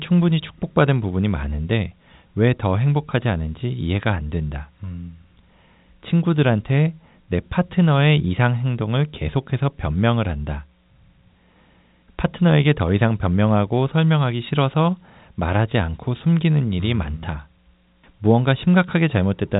충분히 축복받은 부분이 많은데 왜 더 행복하지 않은지 이해가 안 된다. 음. 친구들한테 내 파트너의 이상 행동을 계속해서 변명을 한다. 파트너에게 더 이상 변명하고 설명하기 싫어서 말하지 않고 숨기는 일이 음. 많다. 무언가 심각하게 잘못됐다는